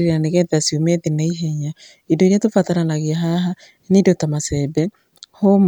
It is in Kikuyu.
nĩ getha ciume thĩ na ihenya. Indo iria tũbataranagia haha nĩ indo ta macembe, hũma